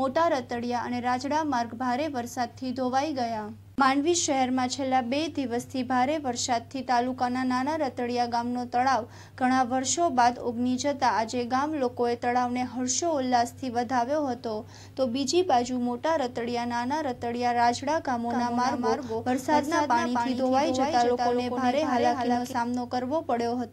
મોટા રતડિયા અને રાજડા માર્ગ ભારે વરસાદથી ધોવાઈ ગયા માંડવી શહેરમાં છેલ્લા બે દિવસથી ભારે વરસાદથી તાલુકાના નાના રતડિયા ગામનો તળાવ ઘણા વર્ષો બાદ ઓગની જતાં આજે ગામ લોકોએ તળાવને હર્ષોલ્લાસથી વધાવ્યો હતો તો બીજી બાજુ મોટા રતડિયા નાના રતડિયા રાજડા ગામોના માર્ગો વરસાદના પાણીથી ધોવાઈ જતા લોકોને ભારે હાલાકીનો સામનો કરવો પડ્યો